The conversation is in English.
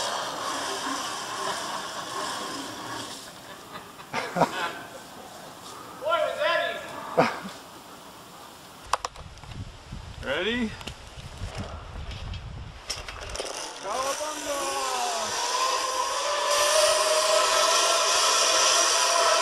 Ready?